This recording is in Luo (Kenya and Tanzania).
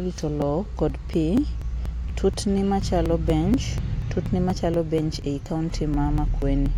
rito lowo kod pii. Tutni machalo bench. Tutni machalo bench eiy county ma Makueni.